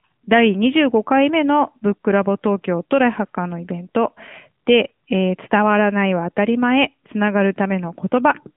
第25回目のブックラボ東京とライハッカーのイベントで、えー、伝わらないは当たり前、つながるための言葉